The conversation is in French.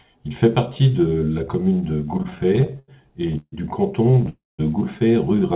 Il fait partie de la commune de Goulfey et du canton de Goulfey